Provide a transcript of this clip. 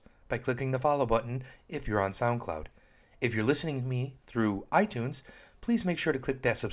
by clicking the follow button if you're on SoundCloud. If you're listening to me through iTunes, please make sure to click that